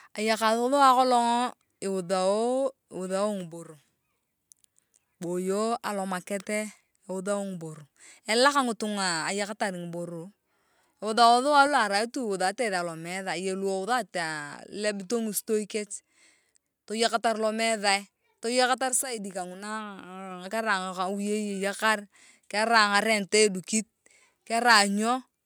Aanyakai thuwa kolong ayakae iuthaoo ngiboro alomaket elalak ngitunga a lomaket ayakatar ngiboro euthao ngistoi kech toyokatar lomothai toyokatar zaidi kanguna kerai ngawiyai eyakar kerai ngareuta edukit